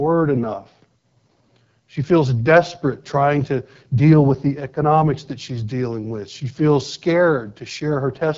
word enough. She feels desperate trying to deal with the economics that she's dealing with. She feels scared to share her